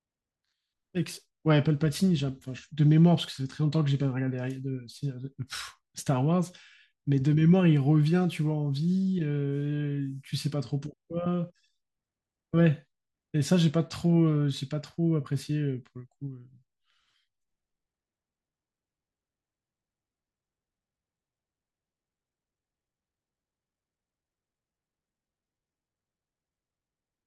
ex- Ouais, Palpatine. j'ai- Enfin, je- de mémoire, parce que ça fait très longtemps que j'ai pas regardé de, de- pff, Star Wars. Mais de mémoire, il revient, tu vois, en vie, euh, tu sais pas trop pourquoi. Ouais. Et ça, j'ai pas trop, euh, j'ai pas trop apprécié euh, pour le coup. euh.